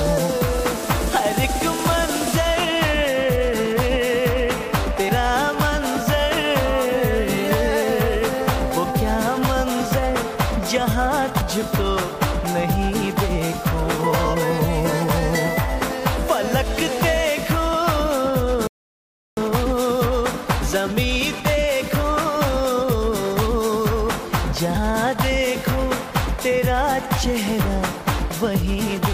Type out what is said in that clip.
हर एक मंजर तेरा मंजर वो क्या मंजर जहाँ तुझको नहीं देखो पलक देखो जमी देखो जहाँ देखो तेरा चेहरा वही